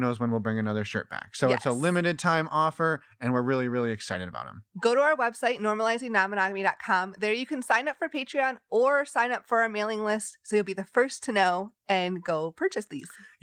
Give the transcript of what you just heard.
knows when we'll bring another shirt back. So yes. it's a limited time offer, and we're really, really excited about them. Go to our website, normalizingnonmonogamy.com. There you can sign up for Patreon or sign up for our mailing list so you'll be the first to know and go purchase these.